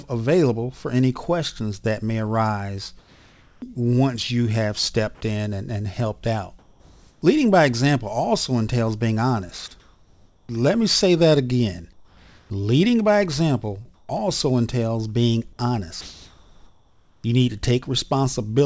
available for any questions that may arise once you have stepped in and, and helped out. Leading by example also entails being honest. Let me say that again. Leading by example also entails being honest. You need to take responsibility